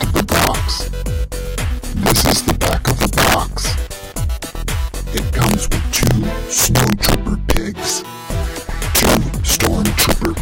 of the box. This is the back of the box. It comes with two Snowtrooper pigs, two Stormtrooper